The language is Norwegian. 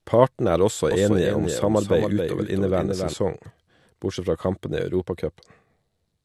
Partene er også enige om samarbeid ut over inneværende sesong, bortsett fra kampene i europacupen.